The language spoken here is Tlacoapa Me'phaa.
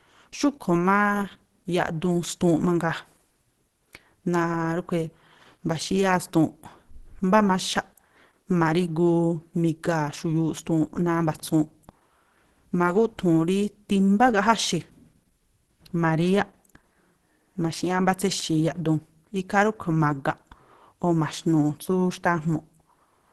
Xúꞌkhui̱ mááá yaꞌduun stuunꞌ mangaa, n rúꞌkhui̱, mba̱xíyáa̱ stuunꞌ, mbá maxaꞌ ma̱rígu mi̱ga̱a̱ xuyuuꞌ stuunꞌ náa̱ mba̱tsuunꞌ, ma̱gúꞌthu̱u̱n rí timbá igaꞌjáxi̱, ma̱ríyáꞌ, ma̱xi̱ꞌñáꞌ mbá tséxi̱ yaꞌduun, ikhaa rúꞌkhui̱ ma̱ga̱nꞌ o̱ ma̱xnu̱u̱ tsú xtáá jmu̱ꞌ,